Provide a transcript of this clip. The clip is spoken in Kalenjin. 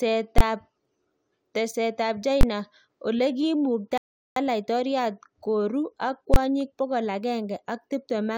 teset ab tekset ab China olegimukta laitoriat koru ak kwanyik pokol agenge ak tiptem